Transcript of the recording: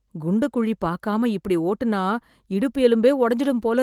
குண்டு குழி பார்க்காம இப்படி ஓட்டுனா இடுப்பு எலும்பே உடைஞ்சுடும் போல